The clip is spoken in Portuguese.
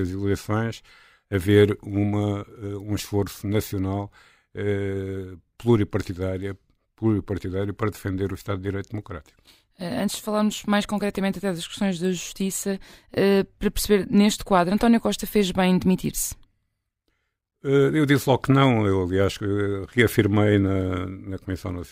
das eleições haver uma, uh, um esforço nacional uh, eh, pluripartidário, pluripartidário para defender o Estado de Direito Democrático. Eh, antes de falarmos mais concretamente até das questões da justiça, eh, para perceber neste quadro, António Costa fez bem em demitir-se? Eh, eu disse logo que não, eu aliás reafirmei na, na Comissão